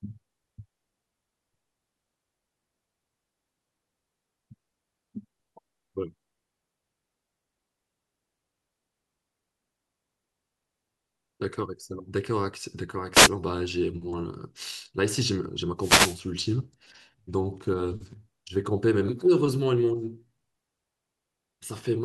Ouais. D'accord, excellent. D'accord, acc- d'accord, excellent. Bah, j'ai moi, euh, là ici, j'ai ma j'ai ma compétence ultime, donc euh, je vais camper. Mais heureusement, ils m'ont dit, ça fait